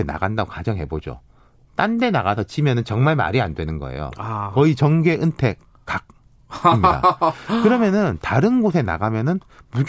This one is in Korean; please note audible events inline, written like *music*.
나간다고 가정해보죠. 딴 데 나가서 지면은 정말 말이 안 되는 거예요. 아. 거의 정계 은퇴 각. 입니다. *laughs* 그러면은 다른 곳에 나가면은